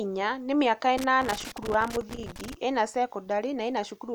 nĩ mĩaka ĩnana cukuru wa mũthingi, ĩna cekondarĩ na ĩna cukuru